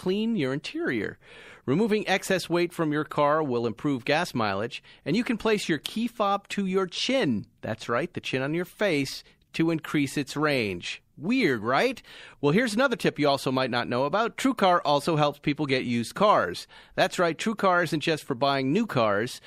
clean your interior. Removing excess weight from your car will improve gas mileage, and you can place your key fob to your chin. That's right, the chin on your face to increase its range. Weird, right? Well, here's another tip you also might not know about. TrueCar also helps people get used cars. That's right, TrueCar isn't just for buying new cars.